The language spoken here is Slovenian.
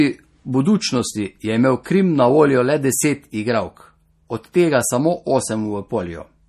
Budućnosti je imel Krim na voljo le deset igralk, od tega samo osem v polju.